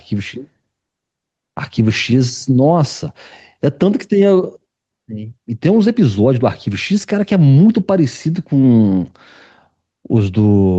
Arquivo X. Arquivo X, nossa. É tanto que tem. a- tem- E tem uns episódios do Arquivo X, cara, que é muito parecido com os do.